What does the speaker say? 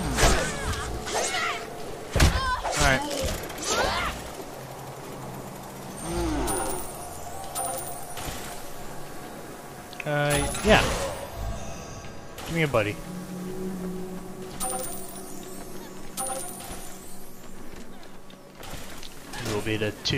buddy. You will be the